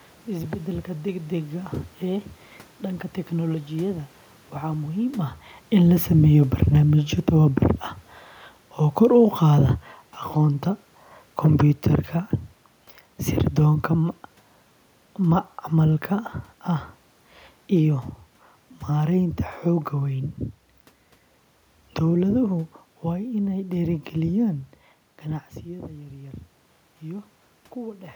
isbeddelka degdegga ah ee dhanka tiknoolajiyada, waxaa muhiim ah in la sameeyo barnaamijyo tababar ah oo kor u qaada aqoonta kombuyuutarka, sirdoonka macmalka ah, iyo maaraynta xogaha waaweyn. Dowladuhu waa inay dhiirrigeliyaan ganacsiyada yaryar iyo kuwa dhexe